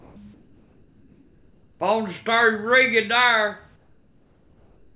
Phone started ringing there.